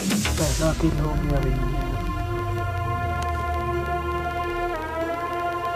पैसा तीन लोग